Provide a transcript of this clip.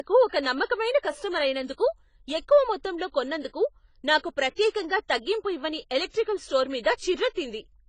ఒక నమ్మకమైన కస్టమర్ అయినందుకు, ఎక్కువ మొత్తంలో కొన్నందుకు నాకు ప్రత్యకంగా తగ్గింపు ఇవ్వని ఎలక్ట్రికల్ స్టోర్ మీద చిర్రెత్తింది.